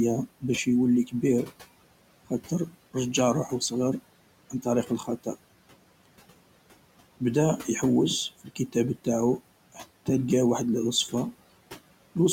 باش يولي كبير خاطر رجع روحو صغير عن طريق الخطأ، بدا يحوس في الكتاب انتاعوحتى القا واحد الوصفة،